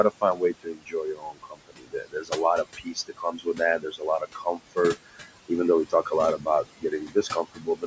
to find way to enjoy your own company. There's a lot of peace that comes with that. There's a lot of comfort, even though we talk a lot about getting discomfortable, but